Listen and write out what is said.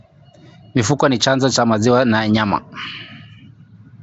Mifugo ni chanzo cha maziwa na nyama.